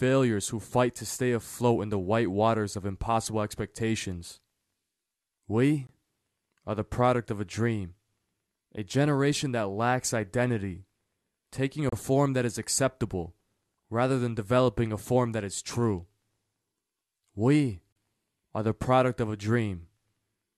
failures who fight to stay afloat in the white waters of impossible expectations. We are the product of a dream, a generation that lacks identity, taking a form that is acceptable rather than developing a form that is true. We are the product of a dream,